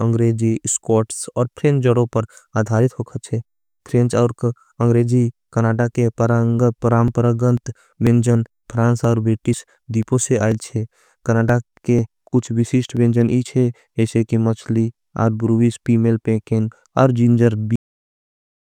अंग्रेजी, स्कोट्स और फ्रेंच जड़ों पर अधारित होगा थे। फ्रेंच और अंग्रेजी कनाडा के परांग परांपरगन्त वेंजन फ्रांस और बेटिश दीपो से आई थे। कनाडा के कुछ विशीष्ट वेंजन ही थे, एसे की मचली और बुरुवीस पीमेल पेकेन और जिंजर बीफ